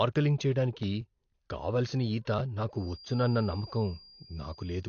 Snorkelling చేయడానికి కావాల్సిన ఈత నాకు వచ్చునన్న నమ్మకం నాకు లేదు.